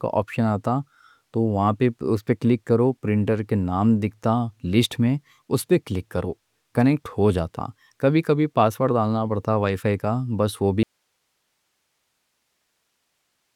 کا آپشن آتا، تو وہاں پہ اس پہ کلک کرو۔ پرنٹر کا نام لسٹ میں دکھتا، اس پہ کلک کرو۔ کبھی کبھی پاسورڈ ڈالنا پڑتا وائی فائی کا، بس وہ بھی